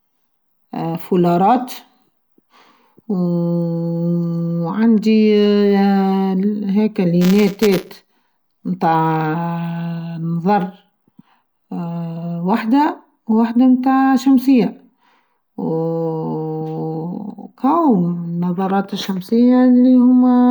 فولارات ممم و عندي هاكا ااااا إلي ناتات تاع ااااااا إنذر ااااا واحده و واحده تاع شمسيه وووو كاهو نظارات الشمسيه إلي هما